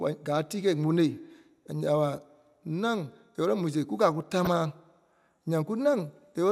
kwa- káa tíi kɛ́ kponôi nya ɓa ńâŋ é wɔ́lɔ mu sia kúkɛ a kù támaa nyaŋ kunâŋ a wɔ́lɔ